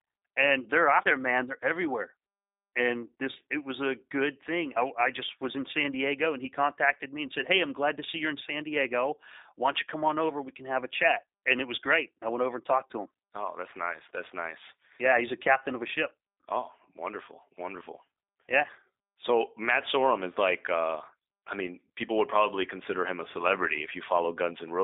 and they're out there, man. They're everywhere." And this, it was a good thing. I, I just was in San Diego, and he contacted me and said, "Hey, I'm glad to see you're in San Diego. Why don't you come on over? We can have a chat." And it was great. I went over and talked to him. Oh, that's nice. That's nice. Yeah, he's a captain of a ship. Oh, wonderful, wonderful. Yeah. So Matt Sorum is like, uh, I mean, people would probably consider him a celebrity if you follow Guns N'